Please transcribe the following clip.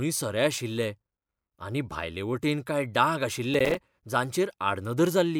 सरे आशिल्ले, आनी भायलेयवटेन कांय डाग आशिल्ले जांचेर आडनदर जाल्ली.